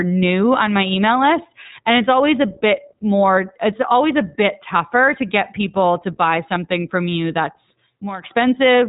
new on my email list. And it's always a bit more it's always a bit tougher to get people to buy something from you that's more expensive